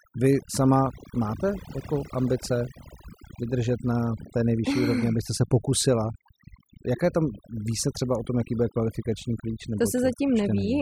Vy sama máte jako ambice vydržet na té nejvyšší úrovni, abyste se pokusila Jaké tam ví se třeba o tom, jaký bude kvalifikační klíč? Nebo to se to zatím neví, neví.